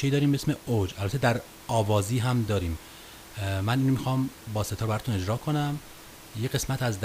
داریم به اسم اوج البته در آوازی هم داریم من اینو میخوام با ستار براتون اجرا کنم یه قسمت از